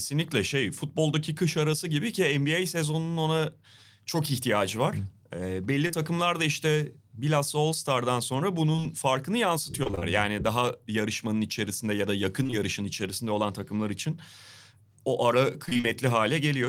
Kesinlikle şey futboldaki kış arası gibi ki NBA sezonunun ona çok ihtiyacı var. E, belli takımlar da işte bilhassa All Star'dan sonra bunun farkını yansıtıyorlar. Yani daha yarışmanın içerisinde ya da yakın yarışın içerisinde olan takımlar için o ara kıymetli hale geliyor.